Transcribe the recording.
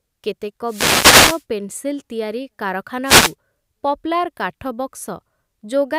କେତେକ ବିଖ୍ୟାତ ପେନ୍ସିଲ ତିଆରି କାରଖାନାକୁ ପପ୍ଲାର୍ କାଠବକ୍ସ